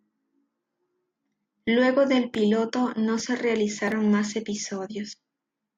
Luego del piloto no se realizaron más episodios.